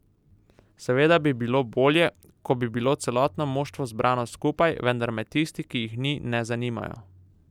Seveda bi bilo bolje, ko bi bilo celotno moštvo zbrano skupaj, vendar me tisti, ki jih ni, ne zanimajo.